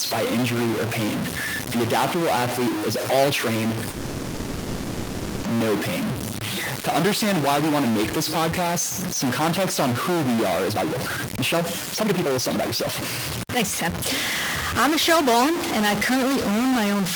by injury or pain. The adaptable athlete is all train, no pain. To understand why we want to make this podcast, some context on who we are is valuable. Michelle, tell the good people a little something about yourself. Thanks, Sam. I'm Michelle Boland, and I currently own my own